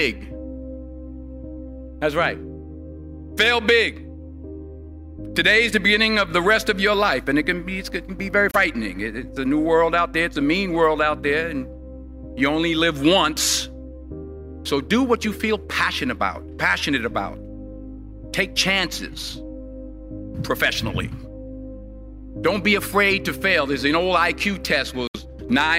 big. That's right. Fail big. Today's the beginning of the rest of your life, and it can be, it can be very frightening. It, it's a new world out there, it's a mean world out there, and you only live once. So do what you feel passionate about, passionate about. Take chances professionally. Don't be afraid to fail. There's an old IQ test was nine